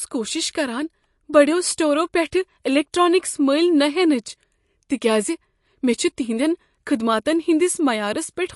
کوٗشش کران بڑیو سٹور پیٹھٕ الیکٹرانکس ملۍ نہ ہینچ تکیاز مےٚ چھ تہنٛدؠن خدماتن ہٕنٛدس معیارس پیٹھ